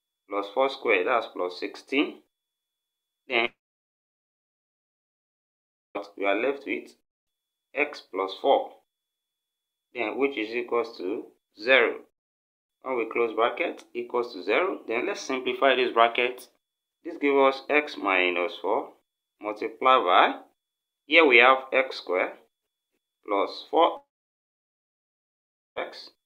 plus 4 squared, that's plus 16. Then out, we are left with x plus 4, then which is equals to 0. When we close bracket, equals to 0. Then let's simplify this bracket. This gives us x minus 4 multiplied by, here we have x squared plus 4x 5x.